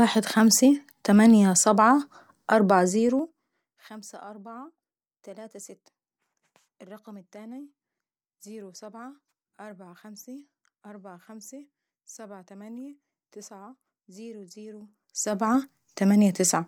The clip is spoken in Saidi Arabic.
واحد خمسي تمانية صبعة أربعة زيرو خمسة أربعة تلاتة ستة. الرقم التاناي: زيرو صبعة أربعة خمسي أربعة خمسي ثبعة تمانيي تصعة زيرو زيرو صبعة تمانية تصعة.